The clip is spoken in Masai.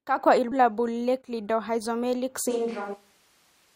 kakwa ibulaul at Cleidorhizomelic syndrome.